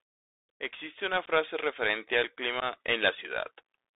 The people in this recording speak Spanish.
Existe una frase referente al clima en la ciudad